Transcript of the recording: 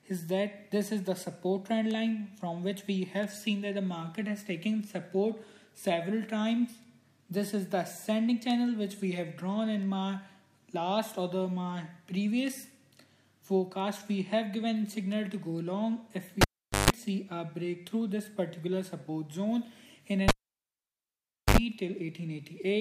is that this is the support trend line from which we have seen that the market has taken support several times this is the sending channel which we have drawn in my last or the my previous forecast. We have given signal to go long. If we see a breakthrough this particular support zone in a till 1888.